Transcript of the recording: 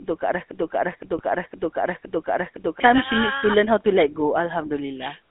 Sometimes she needs to learn how to let go. Alhamdulillah.